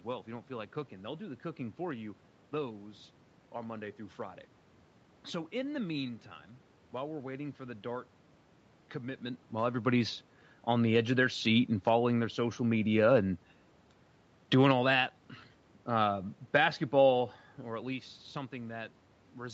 well if you don't feel like cooking. They'll do the cooking for you. Those are Monday through Friday. So, in the meantime, while we're waiting for the DART commitment, while everybody's on the edge of their seat and following their social media and doing all that, uh, basketball, or at least something that